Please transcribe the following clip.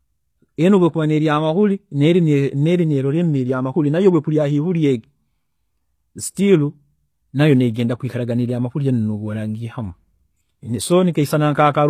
enu obu ekuba neerya amahuri neeri nerola enu nerya amahuri nayo obu okwiihayo ihuri egi, still, nayo negenda kwikaraga neerya amahuri enu nobu oraagihamu, so nikeisana nka